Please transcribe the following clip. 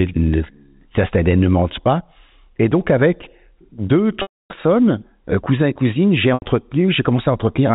les, tests ADN ne mentent pas. Et donc avec deux, trois personnes, cousins et cousines, j'ai entretenu, j'ai commencé à entretenir